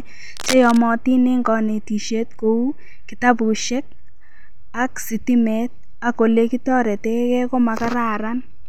cheyomotin en kinetishet kou kitabushek ak sitimet ak ole kotoreten gee ko makaran,